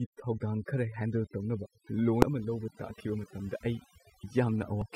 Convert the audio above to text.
ꯊꯧꯗꯥꯡ ꯈꯔ ꯍꯦꯟꯗꯜ ꯇꯧꯅꯕ ꯂꯣꯟ ꯑꯃ ꯂꯧꯕ ꯇꯥꯈꯤꯕ ꯃꯇꯝꯗ ꯑꯩ ꯌꯥꯝꯅ ꯑꯋꯥꯕ ꯐꯥꯎꯈꯤ꯫